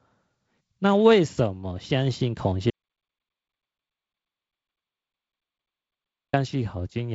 那为什么相信孔先相信郝金